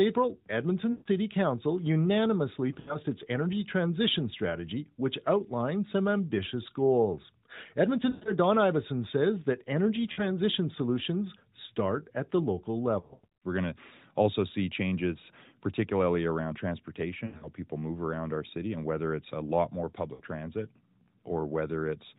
April, Edmonton City Council unanimously passed its energy transition strategy, which outlines some ambitious goals. Edmonton Mayor Don Iveson says that energy transition solutions start at the local level. We're going to also see changes, particularly around transportation, how people move around our city, and whether it's a lot more public transit or whether it's